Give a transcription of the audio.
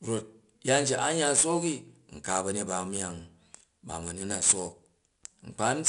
rot yan ji an ya sook ni nkpa ba̱nyet ba myang ba̱ ma̱ na n na sook, nkpa nbyyi